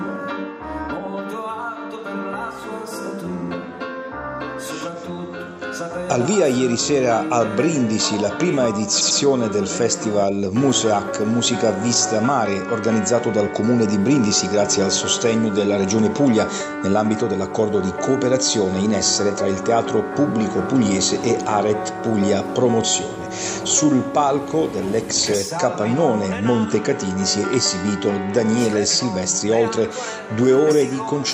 molto alto per la sua statura soprattutto al via ieri sera a Brindisi la prima edizione del festival Museac Musica Vista Mare organizzato dal comune di Brindisi grazie al sostegno della regione Puglia nell'ambito dell'accordo di cooperazione in essere tra il teatro pubblico pugliese e Aret Puglia Promozione. Sul palco dell'ex capannone Montecatini si è esibito Daniele Silvestri, oltre due ore di concerto